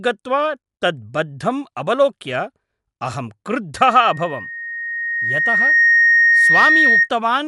गत्वा तद्बद्धम् अवलोक्य अहं क्रुद्धः अभवं, यतः स्वामी उक्तवान्